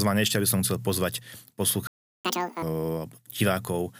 pozvanie, ešte by som chcel pozvať poslucháčov, e, divákov